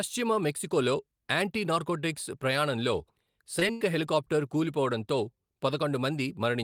పశ్చిమ మెక్సికోలో anti narcotics ప్రయాణంలో సైనిక హెలికాప్టర్ కూలిపోవడంతో పదకొండు మంది